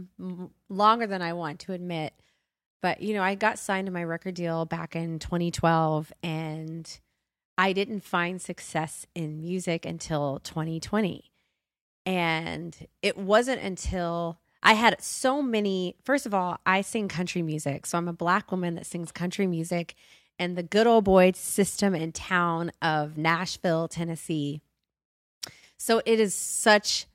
longer than I want to admit. But you know, I got signed to my record deal back in 2012 and I didn't find success in music until 2020. And it wasn't until I had so many. First of all, I sing country music. So I'm a black woman that sings country music. And the good old boy system and town of Nashville, Tennessee. So it is such